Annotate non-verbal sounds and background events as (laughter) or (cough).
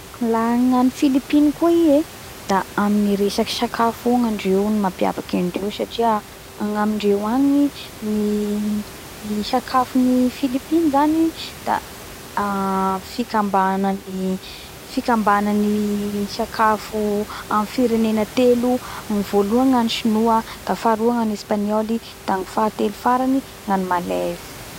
(noise) La gnany Philipiny koa i e da amy resaky sakafo koa gnandreo mapiavaky andreo satria amindreo agny ny sakafo ny philipiny zany da fikambanan'ny sakafo fikambanany sakafo amy firenena telo. Ny volohany ny an'ny Sonoa, da faharoa gnany Espagnoly da ny fahatelo farany gnany Malezy.